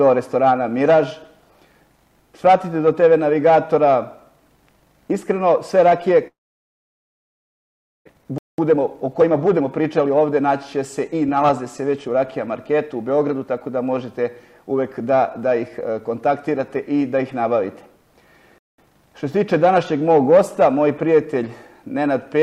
do restorana Miraž, svratite do TV navigatora, iskreno sve rakije budemo, o kojima budemo pričali ovde, naći će se i nalaze se već u Rakija marketu u Beogradu, tako da možete uvek da, da ih e, kontaktirate i da ih nabavite. Što se tiče današnjeg mog gosta, moj prijatelj Nenad